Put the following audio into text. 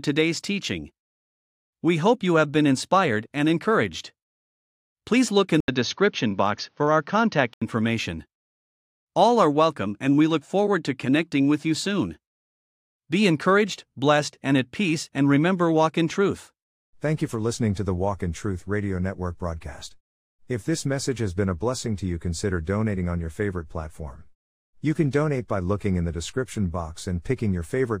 today's teaching. We hope you have been inspired and encouraged. Please look in the description box for our contact information. All are welcome and we look forward to connecting with you soon. Be encouraged, blessed, and at peace, and remember walk in truth. Thank you for listening to the Walk in Truth Radio Network broadcast. If this message has been a blessing to you, consider donating on your favorite platform. You can donate by looking in the description box and picking your favorite